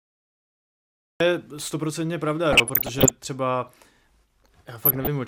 je stoprocentně pravda, jo, protože třeba uh, já fakt nevím, o